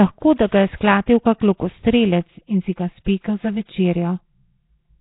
Lahko, da ga je sklatil kak lokostrelec in si ga spekel za večerjo.